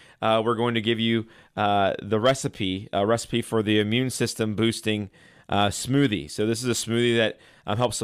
uh, we're going to give you uh, the recipe, a recipe for the immune system boosting uh, smoothie. So this is a smoothie that um, helps